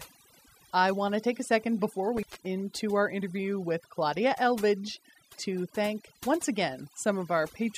I want to take a second before we into our interview with Claudia Elvidge to thank once again some of our